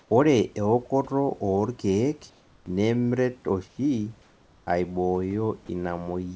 ore eokoto oorkeek nemret oshi aibooyo ina moyian